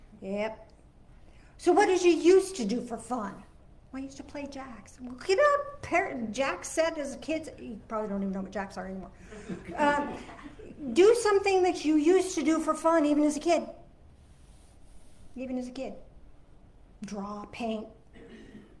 Yep. So what did you used to do for fun? I used to play jacks. Well, you know, parent. Jack said as kids, you probably don't even know what jacks are anymore. Um, do something that you used to do for fun, even as a kid. Even as a kid. Draw, paint,